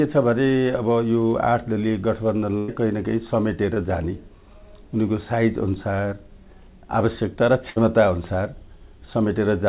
के छ भने अब यो आठ दलीय गठबन्धनलाई कहीँ न कहीँ समेटेर जाने उनीहरूको साइज अनुसार आवश्यकता र क्षमता अनुसार समेटेर